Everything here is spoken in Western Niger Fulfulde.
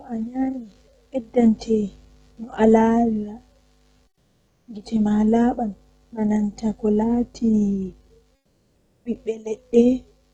jangibabal do jei